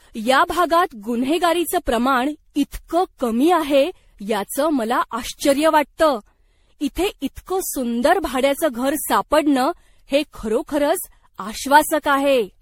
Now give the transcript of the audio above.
या भागात गुन्हेगारीचं प्रमाण इतकं कमी आहे याचं मला आश्चर्य वाटतं! इथे इतकं सुंदर भाड्याचं घर सापडणं हे खरोखरच आश्वासक आहे.